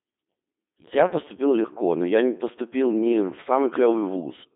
Я поступил легко, но я не поступил не в самый клевый вуз,